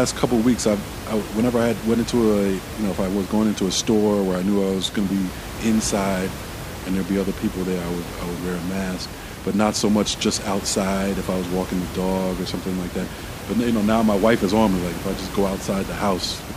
couple weeks. I've I, whenever I had went into a, you know, if I was going into a store where I knew I was going to be inside and there'd be other people there, I was I would wear a mask, but not so much just outside if I was walking the dog or something like that. But you know, now my wife is on me. Like if I just go outside the house,